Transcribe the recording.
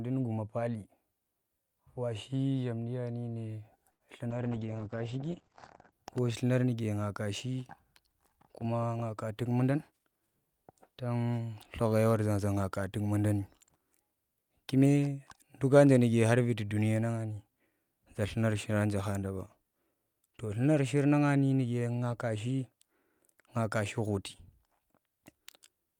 zhamdun guma pali washi zhamdi ya nune dlunar nuke nga ka shiki ko dlunar nike nga ka shi kuma nga ka tuk mundan tan dlokha ye wor za nga ka tuk mudan kume nduka nje nuke khar viti duniye nang dye dlunar shira nje khada ɓa dlunar shi nanga nuke nga ka shi ng kashi khuti